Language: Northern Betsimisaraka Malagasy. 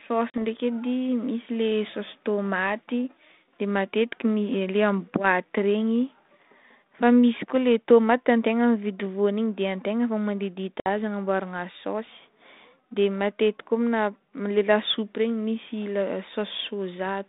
saosy ndraiky edy misy le saosy tomaty de matetika m- le amin'ny boite regny fa misy koa le tomaty antegna mividy voany igny de antegna fo mandidididy azy anamboaragna sosy de matetika koa amina le lasopy regny misy saosy soza